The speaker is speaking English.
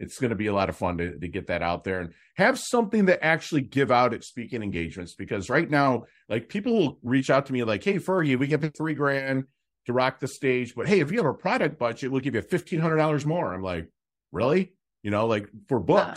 it's going to be a lot of fun to, to get that out there and have something to actually give out at speaking engagements because right now, like people will reach out to me like, "Hey, Fergie, we can pay three grand to rock the stage, but hey, if you have a product budget, we'll give you fifteen hundred dollars more." I'm like, "Really?" You know, like for books,